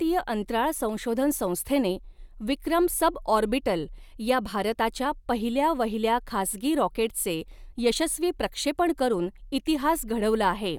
अंतराळ संशोधन संस्थेने विक्रम सबऑर्बिटल या भारताच्या पहिल्या वहिल्या खासगी रॉकेटचे यशस्वी प्रक्षेपण करून इतिहास घडवला आहे.